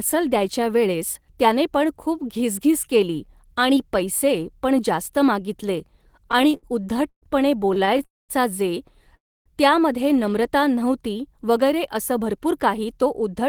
parcel द्यायच्या वेळेस त्याने पण खूप घीसघीस केली आणि पैसे ,पण जास्त मागितले आणि उद्धटपणे बोलायचा जे, त्यामध्ये नम्रता नव्हती वगैरे असं भरपूर काही तो उद्धट